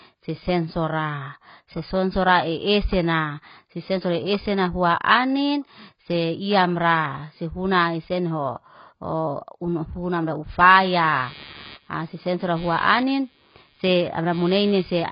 sesen sora. Sesen sora e esena. Sesen sora e esena huwa anin, se iyamra. Sehuna isenho. Ho huna mda ufaya. sesen sora huwa anin se se amra muneynese